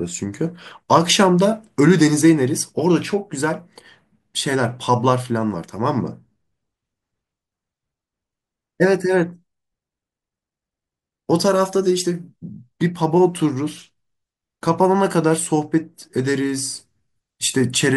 orası çünkü. Akşam da Ölüdeniz'e ineriz. Orada çok güzel şeyler, publar falan var tamam mı? Evet evet. O tarafta da işte bir pub'a otururuz. Kapanana kadar sohbet ederiz. İşte